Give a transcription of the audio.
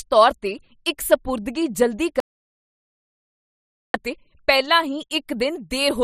ਤੌਰ 'ਤੇ ਇੱਕ ਸਪੁਰਦਗੀ ਜਲਦੀ ਅਤੇ ਪਹਿਲਾਂ ਹੀ ਇੱਕ ਦਿਨ ਦੇਰ ਹੋ